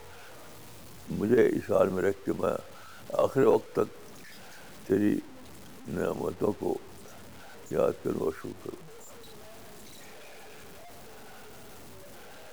مجھے اس حال میں رکھ کے میں آخر وقت تک تیری نعمتوں کو یاد کروں اور شکر کروں